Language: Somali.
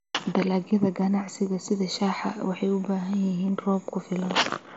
Dalagyada ganacsiga sida shaaha waxay u baahan yihiin roob ku filan.